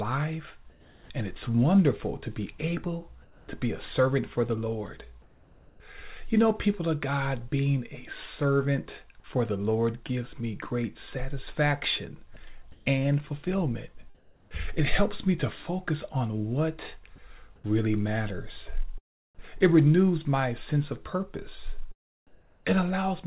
alive, and it's wonderful to be able to be a servant for the Lord. You know, people of God, being a servant for the Lord gives me great satisfaction and fulfillment. It helps me to focus on what really matters. It renews my sense of purpose. It allows